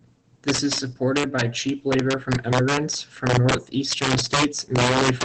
This is supported by cheap labor from emigrants from northeastern states, mainly from